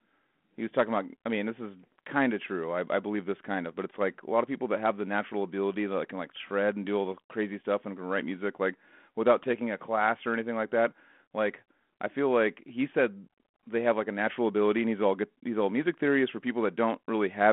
he was talking about. I mean, this is kind of true. I, I believe this kind of, but it's like a lot of people that have the natural ability that can like shred and do all the crazy stuff and can write music like without taking a class or anything like that. Like I feel like he said they have like a natural ability, and he's all get, he's all music theory is for people that don't really have